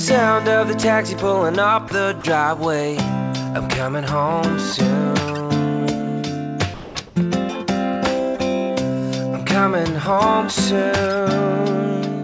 sound of the taxi pulling up the driveway. I'm coming home soon. I'm coming home soon.